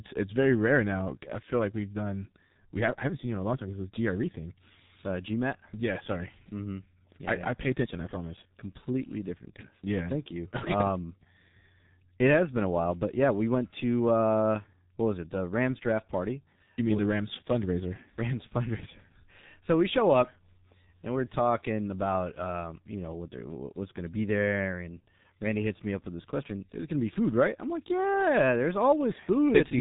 it's very rare now. I feel like we've done we have I haven't seen you in a long time because this GRE thing. Uh, GMAT. Yeah, sorry. Mm-hmm. Yeah, I, yeah. I, pay attention. I promise. Completely different test. Yeah. Thank you. Okay. Um, it has been a while, but yeah, we went to uh, what was it? The Rams draft party. You mean the Rams fundraiser? Rams fundraiser. So we show up, and we're talking about um, you know what what's going to be there, and Randy hits me up with this question: "There's going to be food, right?" I'm like, "Yeah, there's always food." It's